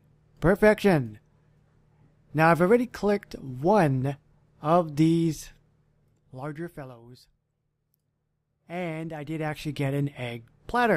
Perfection! Now I've already clicked one of these larger fellows. And I did actually get an egg platter.